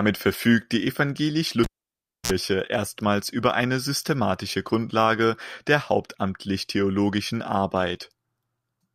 Damit verfügt die Evangelisch-Lutherische Kirche erstmals über eine systematische Grundlage der hauptamtlich-theologischen Arbeit.